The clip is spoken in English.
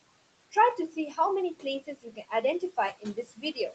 try to see how many places you can identify in this video